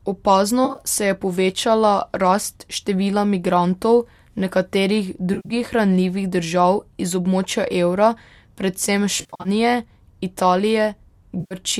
Opazno se je povečala rast števila migrantov nekaterih drugih ranljivih držav iz območja evra, predvsem Španije, Italije, Grčije